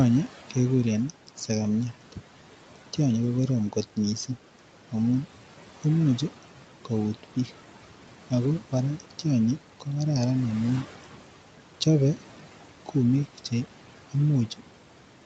Tionyi kekuren sekemiat, tionyi ko korom kot mising amun imuch ii kout piik, ako kora tionyi ko kararan amun ii, chobe kumik cheimuch ii